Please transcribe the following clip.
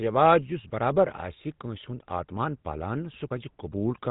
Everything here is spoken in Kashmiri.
رٮ۪واج یُس برابر آسہِ کٲنٛسہِ ہُنٛد آتمان پالان سُہ پَزِ قبوٗل